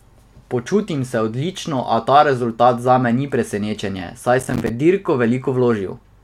Počutim se odlično, a ta rezultat zame ni presenečenje, saj sem v dirko veliko vložil.